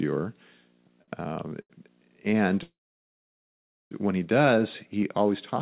fewer. Um, and when he does, he always talks